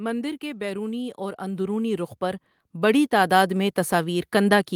مندر کے بیرونی اور اندرونی رخ پر بڑی تعداد میں تصاویر کندہ کی ہوئی